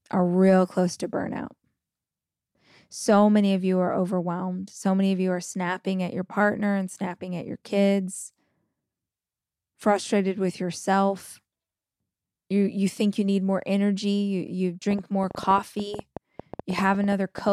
are real close to burnout. So many of you are overwhelmed. So many of you are snapping at your partner and snapping at your kids, frustrated with yourself. You, you think you need more energy. You, you drink more coffee. You have another